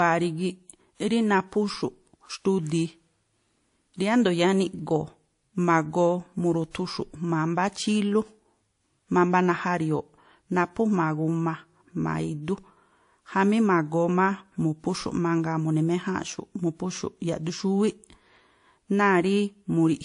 rígíꞌ, rí naphúxu̱ꞌ, xtúdii, riándo̱ yáá niꞌgo̱o̱, ma̱goo mu̱ru̱thuxu̱ꞌ jma̱a mbá chílú, mámbá najári̱yo̱o̱ꞌ, naphú jma̱a guma, jma̱a idú, jamí ma̱goo má mu̱phúxu̱ꞌ mangaa, mu̱ni̱méjáánꞌxu̱ꞌ mu̱phúxu̱ꞌ yaꞌduxúwíꞌ náa̱ rí